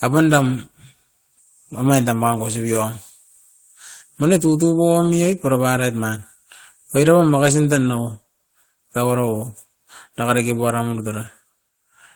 Apan dam omain tam magusibiora, mani tutubo ami'e pura parait na, oirauam makasin tan nou tauara uo dake rake puaraim uru tera.